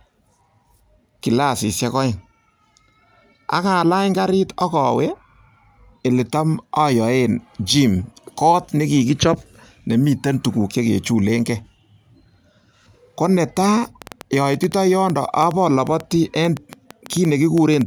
kilasishek oeng ak alny karit ak awe ele tam oyoen gym kot ne kigichop nemiten tuguk che kechulenge ko netai oititoi yondon aboloboti en kit ne kikuren